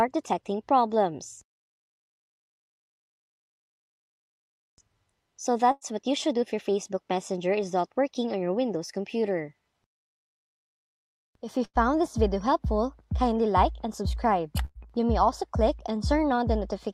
detecting problems. So that's what you should do if your Facebook Messenger is not working on your Windows computer. If you found this video helpful, kindly like and subscribe. You may also click and turn on the